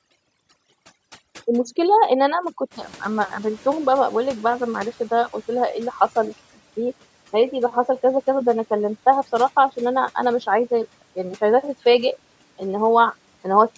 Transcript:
المشكلة ان انا ما كنت اما قابلتهم بقى بقول لك بعد ما عرفت ده قلت لها ايه اللي حصل ومش عارف ايه قالت لي ده حصل كذا كذا ده انا كلمتها بصراحة عشان انا انا مش عايزة يبقى- يعني مش عايزاها تتفاجئ ان هو ان هو